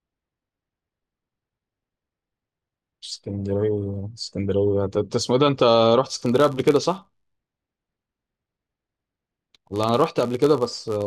اسكندرية اسكندرية انت أنت اسمه ايه ده انت رحت اسكندرية قبل كده صح؟ والله انا رحت قبل كده بس